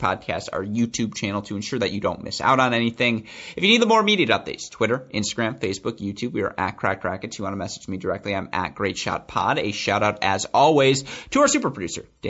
Podcast, our YouTube channel to ensure that you don't miss out on anything. If you need the more immediate updates, Twitter, Instagram, Facebook, YouTube, we are at Cracked Racquets. You want to message me directly, I'm at Great Shot Pod. A shout out, as always, to our super producer,